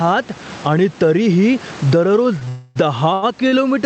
आहात आणि तरीही दररोज दहा किलोमीटर